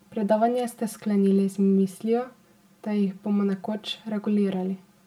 Predavanje ste sklenili z mislijo, da jih bomo nekoč regulirali.